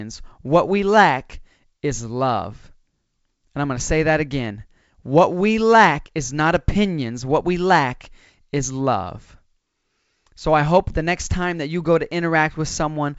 What we lack is love. And I'm going to say that again. What we lack is not opinions. What we lack is love. So I hope the next time that you go to interact with someone